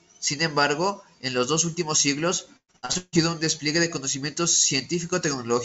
Sin embargo, en los dos últimos siglos, ha surgido un despliegue de conocimientos científico-tecnológicos.